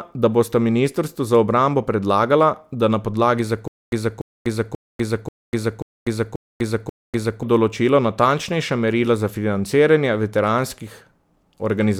da bosta ministrstvu za obrambo predlagala, da na podlagi zakona bo določilo natančnejša merila za financiranje veteranskih